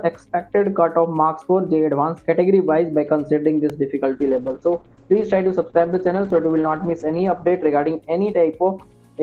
expected cut of marks for JEE Advanced category wise by considering this difficulty level so please try to subscribe the channel so you will not miss any update regarding any type of